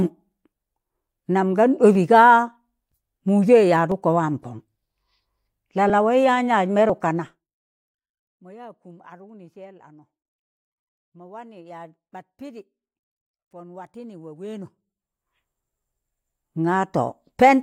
nam gan ɗọbị ga mụjẹ yadụkkọ waam kọn lalawaị yaan yaaj mẹrụk kana, mọ yaa kụm adụknị sẹẹl anọ, mọ wanị yaaj ɓat pịdị pon watịnị waa wẹẹnọ, nga to pẹẹndan